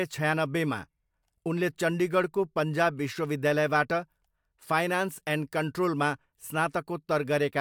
छयानब्बेमा उनले चण्डीगढको पन्जाब विश्वविद्यालयबाट फाइनान्स एन्ड कन्ट्रोलमा स्नातकोत्तर गरेका